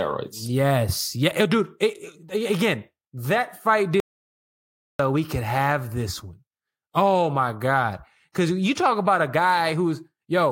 steroids. Yes. Yeah, dude. It, again, that fight didn't that we could have this one. Oh my god. Cuz you talk about a guy who's yo,